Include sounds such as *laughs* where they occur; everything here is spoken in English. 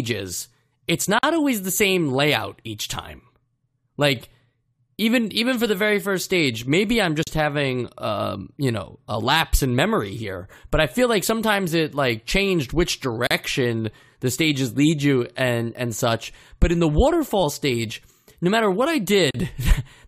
stages, it's not always the same layout each time. Like even even for the very first stage, maybe I'm just having um, you know a lapse in memory here, but I feel like sometimes it like changed which direction the stages lead you and and such. But in the waterfall stage, no matter what I did, *laughs*